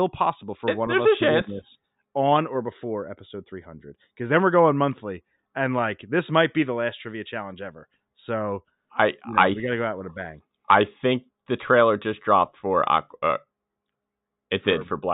possible for it, one of us to win this on or before episode 300, because then we're going monthly. And like, this might be the last trivia challenge ever. So I I we gotta go out with a bang. I think the trailer just dropped for uh, it for, did for Black